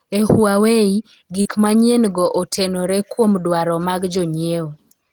E Huawei, gik manyien-go otenore kuom dwaro mag jonyiewo.